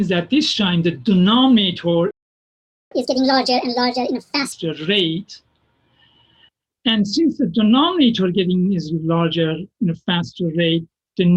that this time the denominator is getting larger and larger in a faster rate and since the denominator getting is larger in a faster rate, the